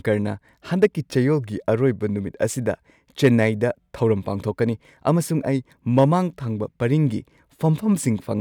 ꯁꯪꯀꯔꯅ ꯍꯟꯗꯛꯀꯤ ꯆꯌꯣꯜꯒꯤ ꯑꯔꯣꯏꯕ ꯅꯨꯃꯤꯠ ꯑꯁꯤꯗ ꯆꯦꯟꯅꯥꯏꯗ ꯊꯧꯔꯝ ꯄꯥꯡꯊꯣꯛꯀꯅꯤ ꯑꯃꯁꯨꯡ ꯑꯩ ꯃꯃꯥꯡ ꯊꯪꯕ ꯄꯔꯤꯡꯒꯤ ꯐꯝꯐꯝꯁꯤꯡ ꯐꯪꯂꯦ!